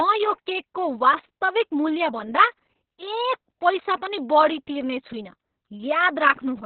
यो केकको वास्तविक मूल्यभन्दा एक पैसा पनि बढी तिर्ने छुइनँ! याद राख्नुहोला!